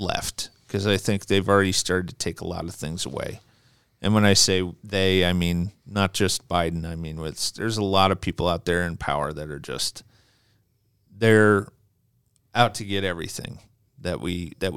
left because I think they've already started to take a lot of things away. And when I say they, I mean not just Biden. I mean there's a lot of people out there in power that are just they're out to get everything that we that